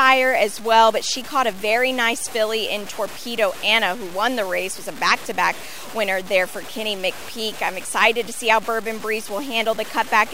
fire as well, but she caught a very nice filly in Torpedo Anna, who won the race, was a back-to-back -back winner there for Kenny McPeek. I'm excited to see how Bourbon Breeze Ortiz will handle the cutback